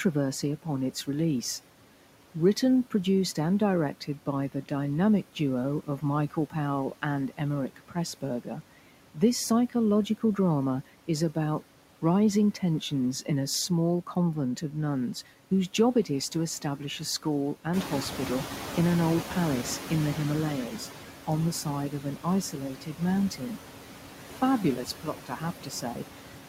controversy upon its release. Written, produced, and directed by the dynamic duo of Michael Powell and Emeric Pressburger, this psychological drama is about rising tensions in a small convent of nuns whose job it is to establish a school and hospital in an old palace in the Himalayas on the side of an isolated mountain. Fabulous plot, I have to say,